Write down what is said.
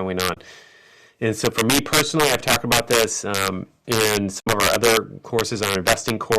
going on. And so, for me personally, I've talked about this um, in some of our other courses, our investing